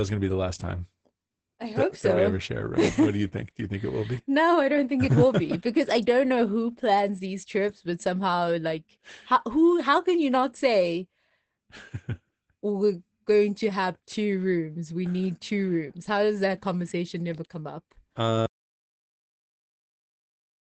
was going to be the last time. I hope that, so. That we ever share a road. what do you think? Do you think it will be? No, I don't think it will be because I don't know who plans these trips, but somehow, like, how, who? How can you not say we're going to have two rooms? We need two rooms. How does that conversation never come up? Uh,